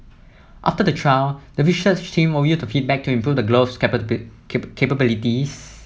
after the trial the research team will use the feedback to improve the glove's capabilities